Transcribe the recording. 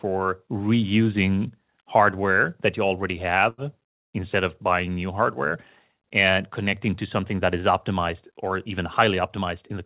for reusing hardware that you already have instead of buying new hardware and connecting to something that is optimized or even highly optimized in the